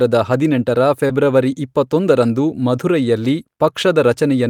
ಹದಿನೆಂಟರ ಫೆಬ್ರವರಿ ಇಪ್ಪತ್ತೊಂದರಂದು ಮಧುರೈಯಲ್ಲಿ ಪಕ್ಷದ ರಚನೆಯನ್ನು